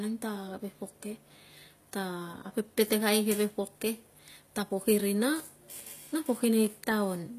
vanong ta keve pok ke ta petekai i keve pok ke ta pok i rina na pok i nei